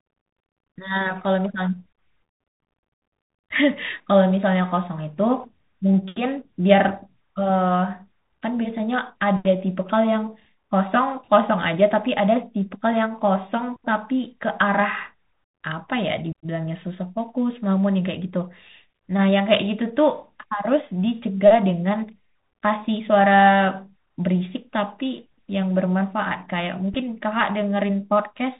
nah kalau misalnya kalau misalnya kosong itu mungkin biar eh, kan biasanya ada tipikal yang kosong kosong aja tapi ada tipikal yang kosong tapi ke arah apa ya dibilangnya susah fokus ngelamun yang kayak gitu Nah, yang kayak gitu tuh harus dicegah dengan kasih suara berisik tapi yang bermanfaat. Kayak mungkin kakak dengerin podcast,